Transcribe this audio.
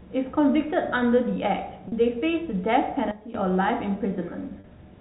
if convicted under the Act they face the death penalty or life imprisonment